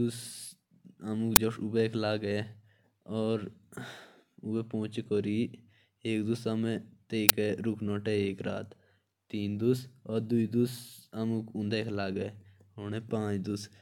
जानी चाहिए। क्योंकि कहीं भी